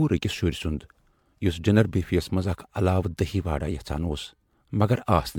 أکس شٗرِ سٗند یٗس ڈنر بفیٚیس منٛز اکھ علاوٕ دہی وڈا یژھان اوس مگر آس